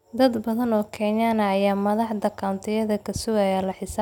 Dad badan oo Kenyaan ah ayaa madaxda countiyada ka sugaya la